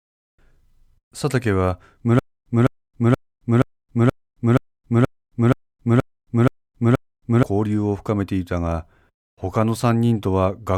佐竹は村交流を深めていたが他の3人とは学